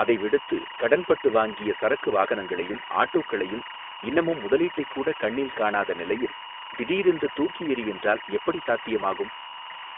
அதைவிடுத்து கடன்பட்டு வாங்கிய சரக்கு வாகனங்களையும் ஆட்டோக்களையும் இன்னமும் முதலீட்டைக்கூட கண்ணில் காணாத நிலையில் திடீரென தூக்கியெறி என்றால் எப்படி சாத்தியமாகும்.